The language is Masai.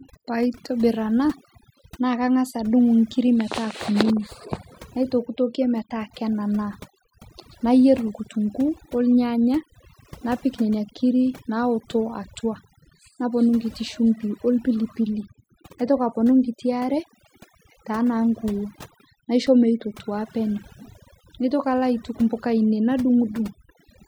paitibir ena, naa kang'as adung inkiri meetaa kunini, naitokitokie meeta kenana, naiyer enkitunkuu, ornyanya napik nena kirik naoto atua naponu enkiti shimbi opilipili. Naitoki aponu nkitii are aitao na pii. Naisho naa meitotua peno. Naitokii alo aituku mpuka ainei , nadung'u dung'